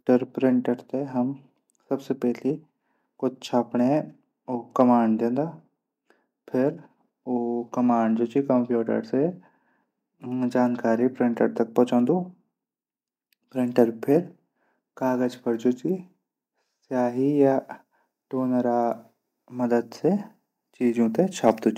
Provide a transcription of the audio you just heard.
प्रिंटर थै हम सबसे पैली छपण कमांड दिंदा। फिर ऊ कमाःड कम्प्यूटर से जानकारी प्रिंटर तक पहुचांदू। फिर प्रिंटर जानकारी कागज पर स्याई या मदद से चीजों थै छपदू चा।